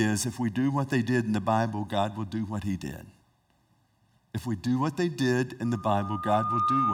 is if we do what they did in the Bible, God will do what he did. If we do what they did in the Bible, God will do